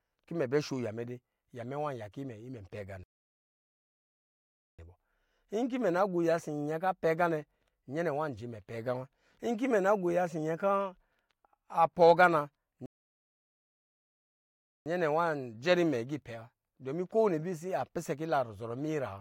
kɔ imɛ bɛ sho ya mɛ de ya mɛ nwanpɛ nga nɛ nwa yake imɛ bɔ nkɔ imɛ gɔ iya ɔsɔ nyɛ kɔ nwa pɛ aga nɛ nyɛnɛ nwa jɛ imɛ pɛ aga nwa, nkɔ imɛ gɔ iya ɔsɔ nyɛn kɔ nwa pɔɔ aga na nyɛ nɛ nwa jɛrɛ imɛ aga ipɛ wa domi kovisi nwa pisɛ kɔ ila zɔrɔ ma ira wa